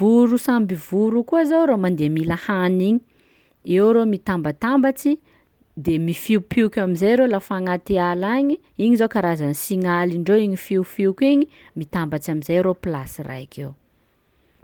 voro samby voro koa zao reo mandeha mila hany igny, eo reo mitambatambatsy de mifiopioka am'izay reo lafa agnaty ala agny, igny zao karazany signalindreo igny fiofioka igny, mitambatsy am'izay reo plasy raiky eo.